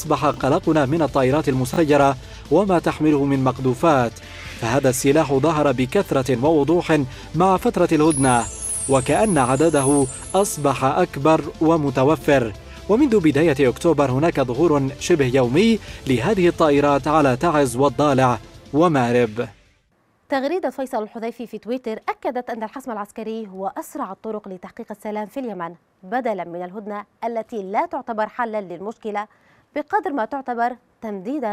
أصبح قلقنا من الطائرات المسيرة وما تحمله من مقذوفات فهذا السلاح ظهر بكثرة ووضوح مع فترة الهدنة وكأن عدده أصبح أكبر ومتوفر ومنذ بداية أكتوبر هناك ظهور شبه يومي لهذه الطائرات على تعز والضالع ومارب تغريدة فيصل الحذيفي في تويتر أكدت أن الحسم العسكري هو أسرع الطرق لتحقيق السلام في اليمن بدلا من الهدنة التي لا تعتبر حلا للمشكلة بقدر ما تعتبر تمديدا